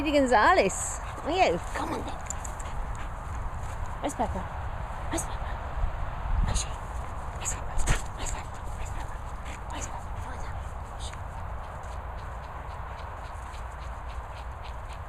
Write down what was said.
Gonzalez. Oh, yeah, come on then. Where's Peppa? Where's Peppa? Where's she? Where's Peppa? Where's Peppa? Where's Peppa? Where's Peppa? Where's Peppa? Where's she?